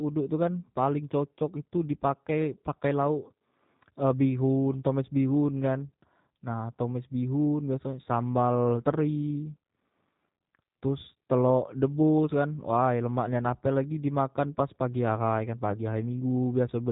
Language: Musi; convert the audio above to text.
odok tu kan paleng cocok itu dipake pake laok e bihon tomes bihon kan nah tomes bihon biaso sambal teri terus telok debos kan way lemak nian apelagi dimakan pas pagi ahay kan pagi ahay minggu biaso beli